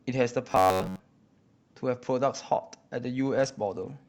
it has the power to have products halt at the U S border